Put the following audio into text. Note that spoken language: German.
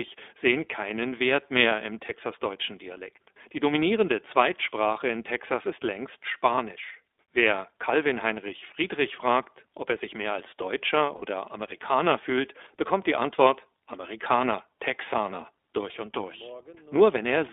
sehen keinen Wert mehr im texasdeutschen Dialekt. Die dominierende Zweitsprache in Texas ist längst Spanisch. Wer Calvin Heinrich Friedrich fragt, ob er sich mehr als Deutscher oder Amerikaner fühlt, bekommt die Antwort Amerikaner, Texaner, durch und durch. Nur wenn er